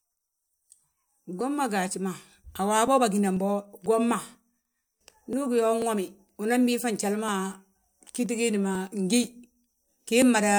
Gwom ma gaaji ma, a waabo bâginam bo, gwom ma, ndu ugí yaa unwomi, unan biiŧa njali ma ggíti giindi ma ngíyi, gii mmada